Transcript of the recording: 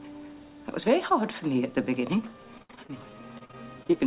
That was very hard for me at the beginning. I mean, you can